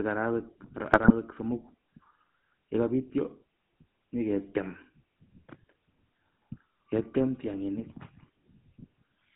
arawek somoku, yekobityo nyiketem ketem tiang'inik